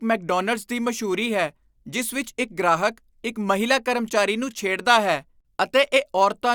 McDonald's ਦੀ ਮਸ਼ਹੂਰੀ ਹੈ ਜਿਸ ਵਿੱਚ ਇੱਕ ਗ੍ਰਾਹਕ ਇੱਕ ਮਹਿਲਾ ਕਰਮਚਾਰੀ ਨੂੰ ਛੇੜਦਾ ਹੈ, ਅਤੇ ਇਹ ਔਰਤਾਂ